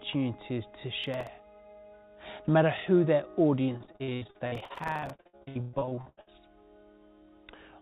opportunities to share. No matter who their audience is, they have a boldness.